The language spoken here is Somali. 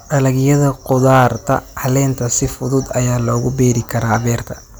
Dalagyada khudaarta caleenta si fudud ayaa loogu beeri karaa beerta.